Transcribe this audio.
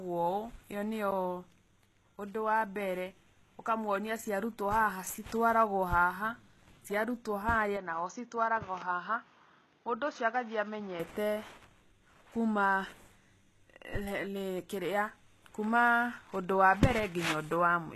ũũ ĩyo nĩyo ũndũ wa mbere, ũkamwonia cia rutwo haha citwaragwo haha, ciarutwo harĩa naho citwaragwo haha mũndũ ũcio agathiĩ amenyete kuma, kĩrĩa, kuma ũndũ wa mbere nginya ũndũ wa mũico.